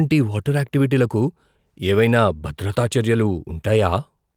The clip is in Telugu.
వంటి వాటర్ యాక్టివిటీలకు ఏవైనా భద్రతా చర్యలు ఉంటాయా?